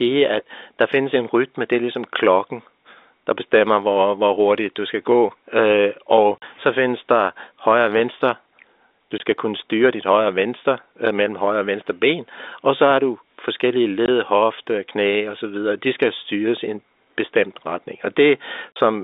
sige, at der findes en rytme, det er ligesom klokken, der bestemmer, hvor, hvor hurtigt du skal gå. Øh, og så findes der højre og venstre. Du skal kunne styre dit højre og venstre øh, mellem højre og venstre ben. Og så er du forskellige led, hofte, knæ og så videre. De skal styres i en bestemt retning. Og det, som,